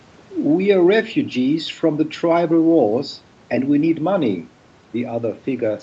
"We're refugees from the tribal wars, and we need money," the other figure